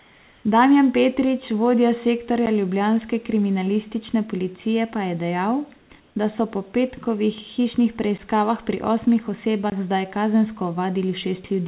Damjan Petrič, vodja sektorja ljubljanske kriminalistične policije, pa je dejal, da so po petkovih hišnih preiskavah pri osmih osebah zdaj kazensko ovadili šest